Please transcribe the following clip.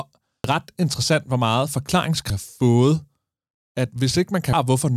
er ret interessant, hvor meget forklaringskraft har fået, at hvis ikke man kan hvorfor